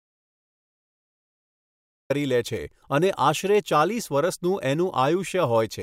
કરી લે છે અને આશરે ચાલીસ વરસનું એનું આયુષ્ય હોય છે.